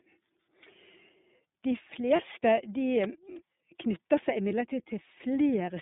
De fleste, de knytter seg imidlertid til flere